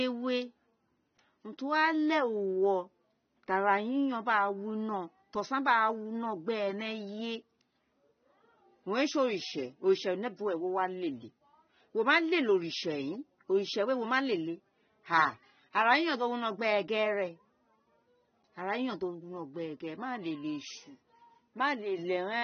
wě, unin tio realeghe vio o li arayiyor gba ra wiho ti osan gba ra wiho gbere eye uloo èè sè olitse oritsenebuwe wio walèlè, woma lélé oritse, oritse we woima lélé arayiyo̱n do wino̱ gbere gere malélé esu ma lélé